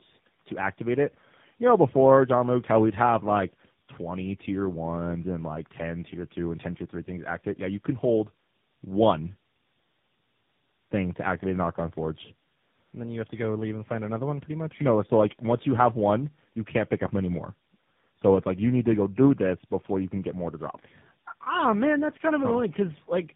to activate it, you know, before Jean-Luc, how we'd have like 20 tier ones and like 10 tier two and 10 tier three things active. Yeah, you can hold one thing to activate an Archon Forge. And then you have to go leave and find another one pretty much? No, so like once you have one, you can't pick up any more. So it's like you need to go do this before you can get more to drop. Ah, man, that's kind of huh. annoying because like